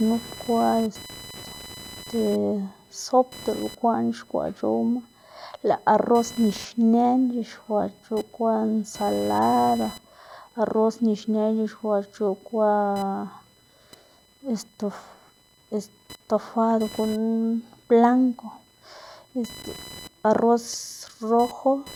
nup kwa este sop dele bekwaꞌn xc̲h̲ixkwaꞌ c̲h̲owma, lëꞌ arroz nixnëna xc̲h̲ixkwaꞌ xc̲h̲oꞌb kwa ensalada, arroz nixnë xc̲h̲ixkwaꞌ xc̲h̲oꞌb kwa esto- estofado guꞌn blanko, este arroz rojo